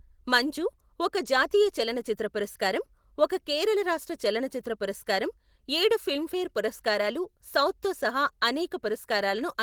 మంజు, ఒక జాతీయ చలనచిత్ర పురస్కారం, ఒక కేరళ రాష్ట్ర చలనచిత్ర పురస్కారం, ఏడు ఫిల్మ్ఫేర్ పురస్కారాలు సౌత్ తో సహా అనేక పురస్కారాలను